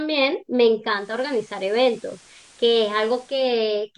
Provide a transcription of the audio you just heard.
también me encanta organizar eventos, que es algo que, que